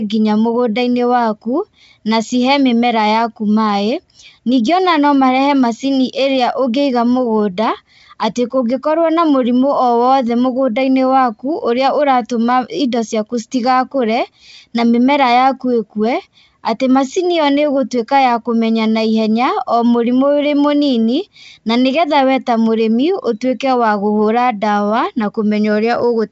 nginya mũgũnda-inĩ waku na cihe mĩmera yaku maaĩ. Ningĩ ona no marehe macini ĩrĩa ũngĩiga mũgũnda atĩ kũngĩkorwo na mũrimũ o wothe mũgũnda-inĩ waku ũrĩa ũratũma indo ciaku citigakũre na mĩmera yaku ĩkue atĩ macini ĩyo nĩgũtũika ya kũmenya naihenya o mũrimũ ũrĩ mũnini na nĩgetha wee ta mũrĩmi ũtuĩke wa gũhũra ndawa na kũmenya ũrĩa